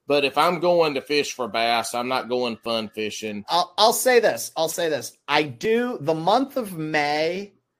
But if I'm going to fish for bass, I'm not going fun fishing. I'll, I'll say this. I'll say this. I do the month of May.